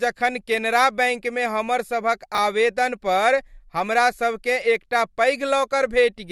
जखन केनरा बैंकमे हमर सभक आवेदन पर हमरा सबकेँ एकटा पैघ लॉकर भेटि